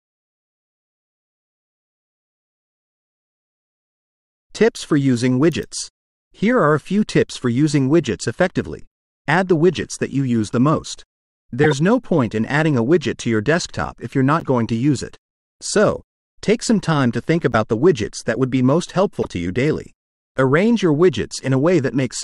Tips for using widgets. Here are a few tips for using widgets effectively. Add the widgets that you use the most. There's no point in adding a widget to your desktop if you're not going to use it. So, take some time to think about the widgets that would be most helpful to you daily. Arrange your widgets in a way that makes